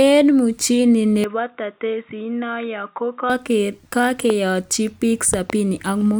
Eng muchinu nebo taasiisi inoyo ko kakeyatyi biik sabini ak muut